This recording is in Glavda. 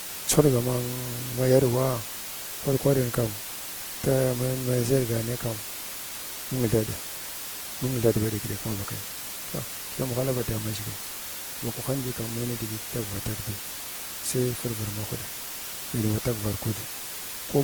chuhurga ma ma yerwa kur kwarin kam toh ma man sh ʒhargan naykam mung haɗa mun thaɗ ba ɗek-ɗeka munvakai toh kiyam ghala badamaʒhgila ba kwahin bi kam mai nidigi tagva tag bi sai bafrvid mahwaɗa bin wa tagvar kuudr ko